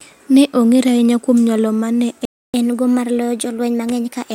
Ne ong'ere ahinya kuom nyalo ma ne en go mar loyo jolweny mang'eny ka